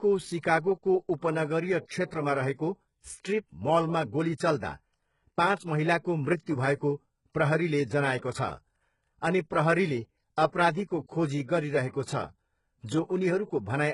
सिकागोको उपनगरीय क्षेत्रमा रहेको स्ट्रिप मलमा गोली चल्दा पाँच महिलाको मृत्यु भएको प्रहरीले जनाएको छ अनि प्रहरीले अपराधीको खोजी गरिरहेको छ, जो उनीहरूको